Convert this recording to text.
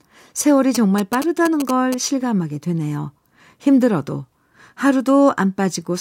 세월이 정말 빠르다는 걸 실감하게 되네요. 힘들어도 하루도 안 빠지고